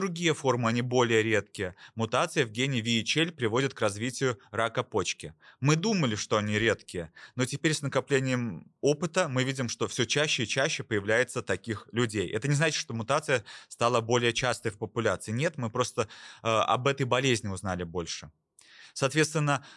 другие формы, они более редкие. Мутации в гене VHL приводят к развитию рака почки. Мы думали, что они редкие, но теперь с накоплением опыта мы видим, что все чаще и чаще появляется таких людей. Это не значит, что мутация стала более частой в популяции. Нет, мы просто э, об этой болезни узнали больше. Соответственно,